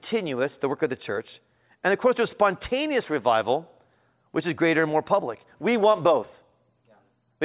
continuous, the work of the church, and of course there's spontaneous revival, which is greater and more public. We want both. We